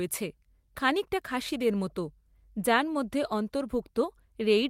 রয়েছে খানিকটা খাসিদের মতো, যার মধ্যে অন্তর্ভুক্ত রেইডস